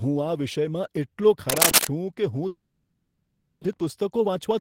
હું આ વિષયમાં એટલો ખરાબ છું કે હું પુસ્તકો વાંચવાથી